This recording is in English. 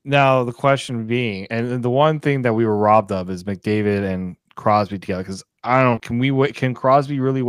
Now, the question being, and the one thing that we were robbed of is McDavid and Crosby together. Because I don't know, can we wait? Can Crosby really